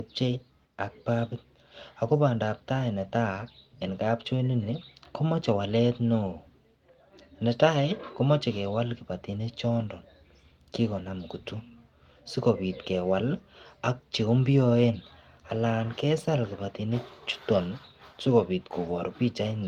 kakipchei ak pafit. Ago bandabtai netai eng kapchoit ni, komeche walet neo. Netai komachei kewal kibatinik chondon, kikonam kutu, sikobit kewal ak che mpyuoen, anan kesal kibatinik chuton sikobiit kobor pichait